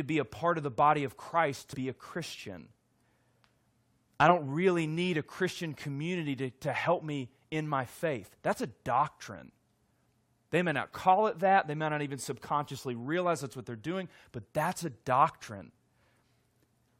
to be a part of the body of Christ to be a Christian. I don't really need a Christian community to, to help me in my faith. That's a doctrine. They may not call it that, they may not even subconsciously realize that's what they're doing, but that's a doctrine.